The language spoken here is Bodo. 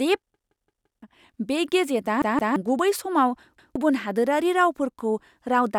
जेबो राहा गैया! बे गेजेटआ नंगुबै समाव गुबुन हादोरारि रावफोरखौ राव